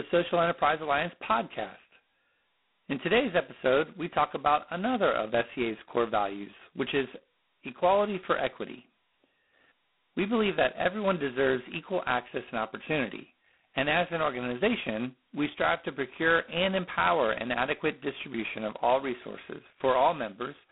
Social Enterprise Alliance podcast. In today's episode, we talk about another of SEA's core values, which is equality for equity. We believe that everyone deserves equal access and opportunity. And as an organization, we strive to procure and empower an adequate distribution of all resources for all members